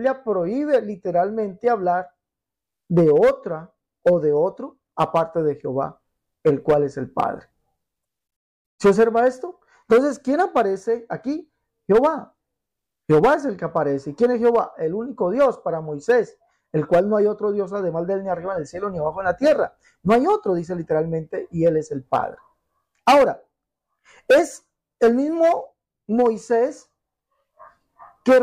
Biblia prohíbe literalmente hablar de otra o de otro aparte de Jehová, el cual es el Padre. ¿Se observa esto? Entonces, ¿quién aparece aquí? Jehová. Jehová es el que aparece. ¿Y quién es Jehová? El único Dios para Moisés el cual no hay otro Dios además de él ni arriba en el cielo ni abajo en la tierra. No hay otro, dice literalmente, y él es el Padre. Ahora, es el mismo Moisés que